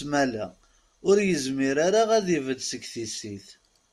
yettmala, ur yezmir ara ad ibedd seg tissit.